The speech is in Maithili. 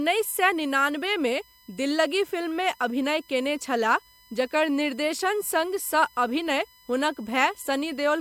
उन्नैस सए निनानबेमे दिल्लगी फिल्ममे अभिनय कयने छलाह जकर निर्देशन सङ्ग सह अभिनय हुनक भाय सनी देओल